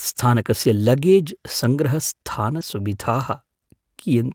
रेल्स्थानकस्य luggage सङ्ग्रहस्थानसुविधाः कियन्तः